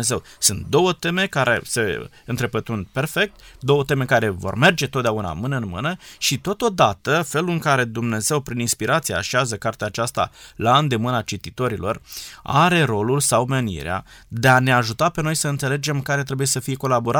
Sunt două teme care se întrepătrund perfect, două teme care vor merge totdeauna mână în mână și totodată felul în care Dumnezeu prin inspirație așează cartea aceasta la îndemâna cititorilor are rolul sau menirea de a ne ajuta pe noi să înțelegem care trebuie să fie colaborarea